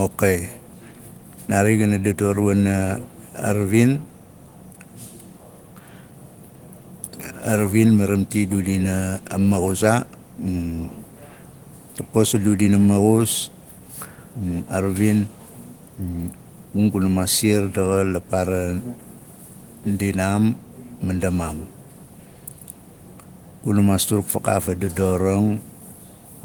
Okai naari gana dador wana a ravin ma ramti du dina maxuz aa tapos a du dina maxus a ravin nu guna maa siar daxa la paaran ndinaam ma ndamaam. Guna suruk fakaaf a dodorang